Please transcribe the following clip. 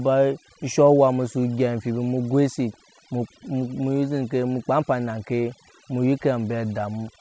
gaiset mu-muusing ke mu kpa amfani mu yike ambe ada